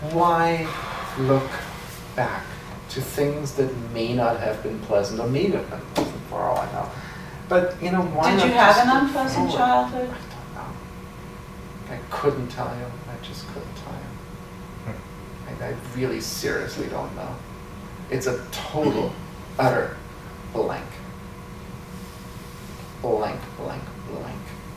why look back? to things that may not have been pleasant or may have been pleasant for all I know. But you know, why did you have an unpleasant forward? childhood? I don't know. I couldn't tell you. I just couldn't tell you. Hmm. I, I really seriously don't know. It's a total, utter blank. Blank, blank, blank.